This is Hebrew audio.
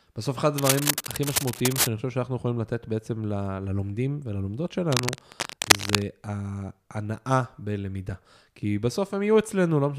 בסוף אחד הדברים הכי משמעותיים שאני חושב שאנחנו יכולים לתת בעצם ללומדים וללומדות שלנו, זה ההנאה בלמידה. כי בסוף הם יהיו אצלנו, לא